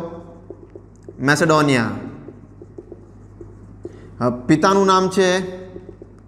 મેસેડોનિયા પિતાનું નામ છે